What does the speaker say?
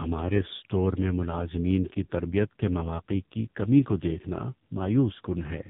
ہمارے اسٹور میں ملازمین کی تربیت کے مواقع کی کمی کو دیکھنا مایوس کن ہے۔